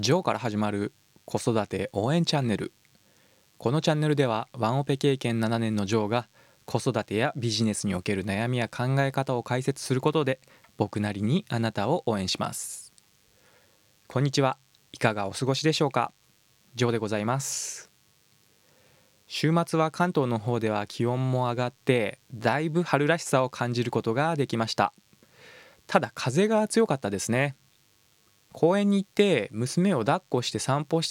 ジョーから始まる子育て応援チャンネルこのチャンネルではワンオペ経験7年のジョーが子育てやビジネスにおける悩みや考え方を解説することで僕なりにあなたを応援しますこんにちはいかがお過ごしでしょうかジョーでございます週末は関東の方では気温も上がってだいぶ春らしさを感じることができましたただ風が強かったですね公園に行って娘を抱っこして散歩し